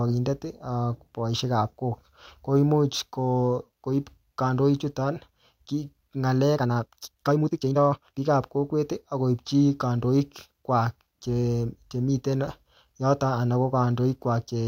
kirwokindet ak boisiek ap kok. Ko imuch ko koip kandoik chuton ,kiy ng'alek anan kaimutik che indoi biik ap kokwet, akoipchi kandoik kwak che che miten yoton anan ko kandoik kwak che